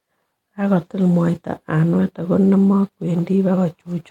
Kakotil moita anwet, ang' noo mi kwendi bikochuchun.